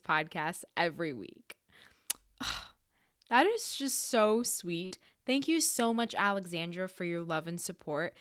podcast every week. That is just so sweet. Thank you so much, Alexandra, for your love and support.